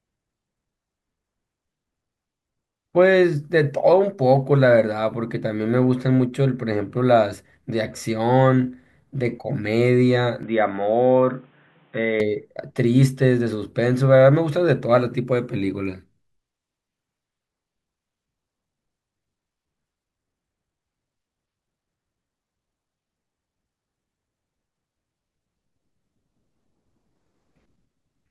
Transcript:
Pues de todo un poco, la verdad, porque también me gustan mucho, el- por ejemplo, las de acción, de comedia, de amor, eh, tristes, de suspenso, la verdad me gustan de todo el tipo de películas.